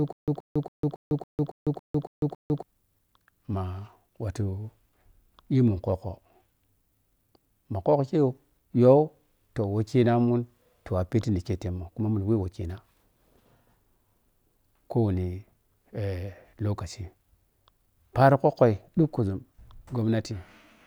ma wattu yi mun kwukko mo kwukko khei yo toh wekinanun ti watili pheti kuma muri we wekina kowani eh lokaci paari kwukkoi ɗhug kuȝum gomnati